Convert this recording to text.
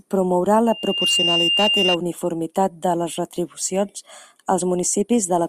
promourà la proporcionalitat i la uniformitat de les retribucions als municipis de la